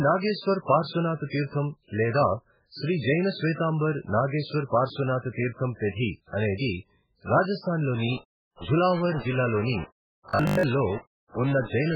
నాగేశ్వర్ పార్శ్వనాథ్ తీర్థం లేదా శ్రీ జైన శ్వేతాంబర్ నాగేశ్వర్ పార్శ్వనాథ్ తీర్థం పెధి అనేది రాజస్థాన్లోని ఝలావర్ జిల్లాలోని అన్హెల్లో ఉన్న జైన